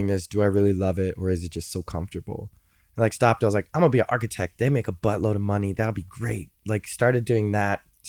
this. Do I really love it or is it just so comfortable? And like stopped. I was like, I'm gonna be an architect. They make a buttload of money. That'll be great. Like started doing that.